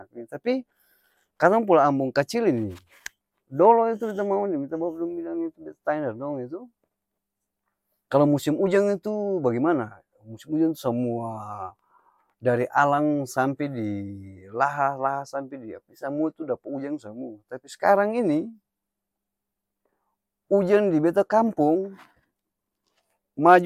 apa ini tapi, katong pulau ambon kacil ini, dolo itu beta mama deng beta bapa dong bilang itu bet tanya dari dong lai to kalo musim ujang itu bagemana? Musim ujang itu samuaaa dari alang sampe di laha, laha sampe di apa ni samua tu dapa ujang samua tapi s'karang ini, ujang di beta kampong, maju